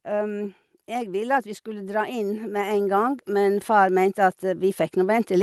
Jeg ville at vi skulle dra inn med en gang, men far meinte at vi fikk nå vente litt.